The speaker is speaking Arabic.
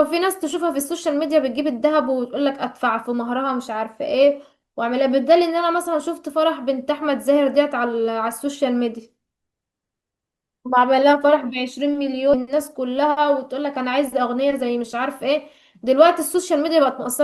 وفي ناس تشوفها في السوشيال ميديا بتجيب الذهب وتقول لك ادفع في مهرها مش عارف ايه واعملها بالدليل ان انا مثلا شفت فرح بنت احمد زاهر ديت على على السوشيال ميديا وعمل لها فرح بعشرين مليون الناس كلها وتقول لك أنا عايز أغنية زي مش عارفة ايه دلوقتي السوشيال ميديا بقت مأثرة